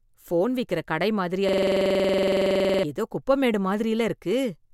Phone விக்குற கடை மாதிரியா எதோ குப்பைமேடு மாதிரியில்ல இருக்கு!